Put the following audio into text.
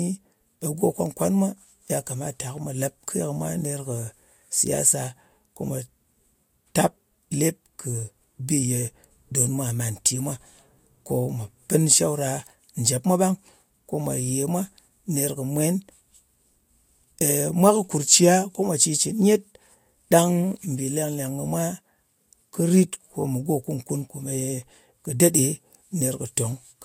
ɓe go kwan-kwan mwa, ɓe ya kamata ko mwa lep ke kɨ mwa ner kɨ siyasa, ko mwa tap lep kɨ bi dòn mwà màn nti mwa. Ko mwa pɨn shawra nlèp mwa ɓang. Ko mwà yè mwa ner kɨ mwen ner kɨ mwen. mwa kɨ kurciya ko mwa cɨn shitcɨn nyet, ɗang mbì leng-èng kɨ mwa kɨ rit ko mɨ go kun-kun kone ye kɨ ɗaɗe ner kɨ tong kɨ